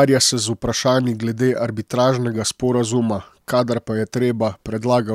se z vprašanji glede arbitražnega sporazuma, kadar pa je treba, predlaga